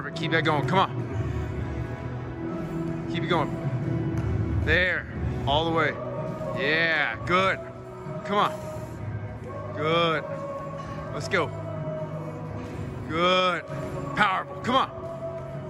Perfect, keep that going, come on. Keep it going. There, all the way. Yeah, good. Come on. Good. Let's go. Good. Powerful, come on.